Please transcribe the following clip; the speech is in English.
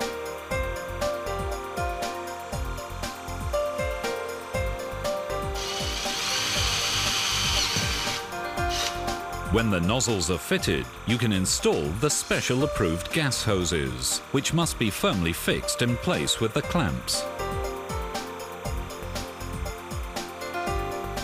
When the nozzles are fitted, you can install the special approved gas hoses, which must be firmly fixed in place with the clamps.